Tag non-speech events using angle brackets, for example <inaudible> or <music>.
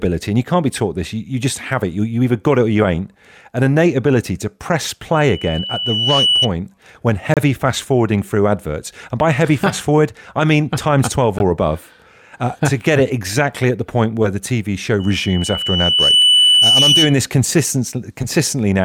ability, and you can't be taught this. You, you just have it. You, you either got it or you ain't. An innate ability to press play again at the right point when heavy fast forwarding through adverts. And by heavy fast <laughs> forward, I mean times 12 or above uh, to get it exactly at the point where the TV show resumes after an ad break. Uh, and I'm doing this consistently, consistently now.